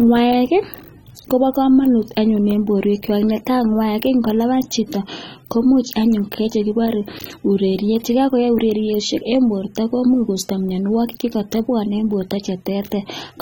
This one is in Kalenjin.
Ng'uaek ih koba kamanut en borwek Chak. Ingolaabat chito komuch koyai ureriet yekakoyai ireriosiek en borta ko ista miannuagik chekatobuane